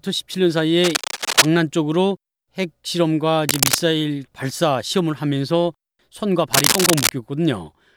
17년 사이에 광란 쪽으로 핵 실험과 이제 미사일 발사 시험을 하면서 손과 발이 꽁꽁 묶였거든요.